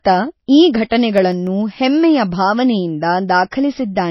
ಈ ಘಟನೆಗಳನ್ನು ಹೆಮ್ಮೆಯ ಭಾವನೆಯಿಂದ ದಾಖಲಿಸಿದ್ದಾನೆ.